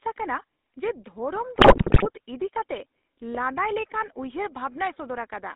ᱟᱠᱟᱱᱟ ᱡᱮ ᱫᱷᱚᱨᱚᱢ ᱫᱚ ᱵᱷᱩᱛ ᱤᱫᱤ ᱠᱟᱛᱮᱜ ᱞᱟᱸᱫᱟᱭ ᱞᱮᱠᱟᱱ ᱩᱭᱦᱟᱹᱨ ᱵᱷᱟᱵᱱᱟᱭ ᱥᱚᱫᱚᱨ ᱟᱠᱟᱫᱟ ᱾